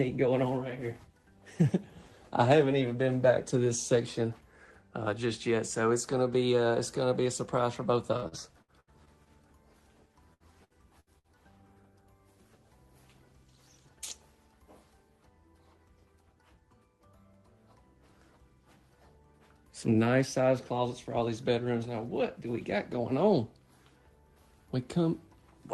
going on right here. I haven't even been back to this section uh, just yet, so it's gonna be uh, it's gonna be a surprise for both of us. some nice size closets for all these bedrooms. Now, what do we got going on? We come,